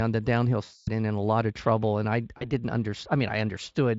on the downhill and in a lot of trouble. And I, didn't under, I mean, I understood